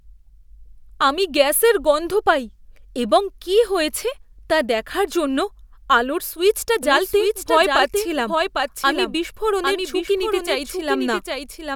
আমি গ্যাসের গন্ধ পাই এবং কি হয়েছে তা দেখার জন্য আলোর সুইচটা জ্বালতে ভয় পাচ্ছিলাম। আমি বিস্ফোরণের ঝুঁকি নিতে চাইছিলাম না।